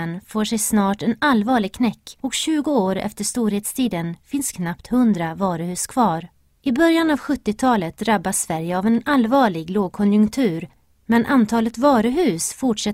får sig snart en allvarlig knäck och 20 år efter storhetstiden finns knappt 100 varuhus kvar. I början av 70-talet drabbas Sverige av en allvarlig lågkonjunktur men antalet varuhus fortsätter